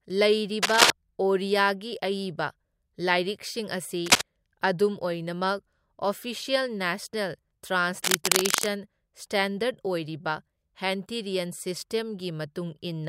ꯂꯩꯔꯤꯕ ꯑꯣꯔꯤꯌꯥꯒꯤ ꯑꯏꯕ ꯂꯥꯏꯔꯤꯛꯁꯤꯡ ꯑꯁꯤ ꯑꯗꯨꯝ ꯑꯣꯏꯅꯃꯛ ꯑꯣꯐꯤꯁꯤꯑꯦꯜ ꯅꯦꯁꯅꯦꯜ ꯇ꯭ꯔꯥꯟꯁꯂꯤꯇꯦꯔꯦꯁꯟ ꯁ꯭ꯇꯦꯟꯗꯔꯗ ꯑꯣꯏꯔꯤꯕ ꯍꯟꯇꯦꯔꯤꯌꯟ ꯁꯤꯁꯇꯦꯝꯒꯤ ꯃꯇꯨꯡ ꯏꯟꯅ